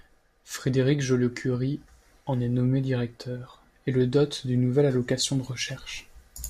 Frédéric Joliot-Curie en est nommé directeur et le dote de nouvelles Allocations de recherche.